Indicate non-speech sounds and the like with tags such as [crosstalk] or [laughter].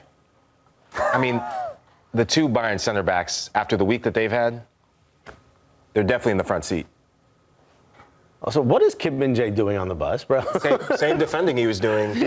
I mean, the two Bayern center backs after the week that they've had, they're definitely in the front seat. Also, what is Kim Min Jae doing on the bus, bro? Same, same [laughs] defending he was doing.